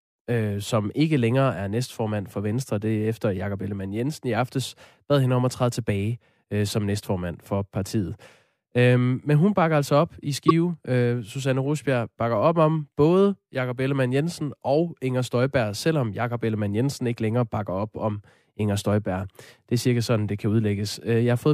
øh, som ikke længere er næstformand for Venstre. Det er efter Jakob Ellemann Jensen i aftes bad hende om at træde tilbage øh, som næstformand for partiet. Øhm, men hun bakker altså op i Skive. Øh, Susanne Rusbjerg bakker op om både Jakob Ellemann Jensen og Inger Støjberg, selvom Jakob Ellemann Jensen ikke længere bakker op om Inger Støjberg. Det er cirka sådan, det kan udlægges. Øh, jeg har fået